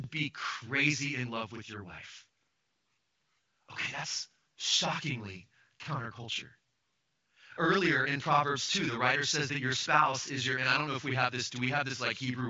be crazy in love with your wife. Okay, that's shockingly counterculture. Earlier in Proverbs 2, the writer says that your spouse is your, and I don't know if we have this, do we have this like Hebrew